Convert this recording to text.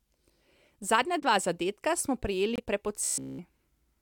Zadnja dva zadetka smo prejeli prepoceni.